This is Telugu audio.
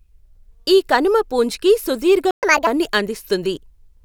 ఈ కనుమ పూంచ్కి సుదీర్ఘ మార్గాన్ని అందిస్తుంది.